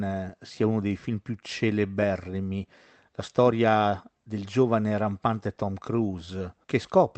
sia uno dei film più celeberrimi, la storia del giovane rampante Tom Cruise che scopre